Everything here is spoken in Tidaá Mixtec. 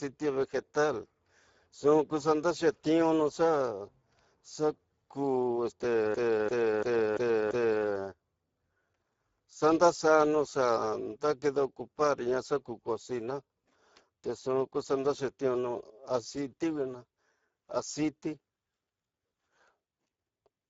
asiti ñujetanu, nxu ku xa nda- xetisonu xa xaku este xa ndaxanu xa nda kida cayama xa ku kosina tenxu ku xa nda xetisonu aciti nwina aciti.